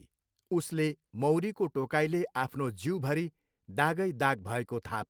उसले मौरीको टोकाइले आफ्नो जिउभरि दागै दाग भएको थाहा